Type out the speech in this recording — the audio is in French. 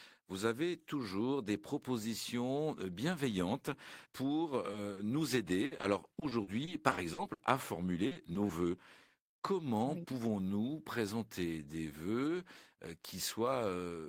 vous avez toujours des propositions euh, bienveillantes pour euh, nous aider. Alors aujourd'hui, par exemple, à formuler nos vœux. Comment pouvons-nous présenter des vœux euh, qui soient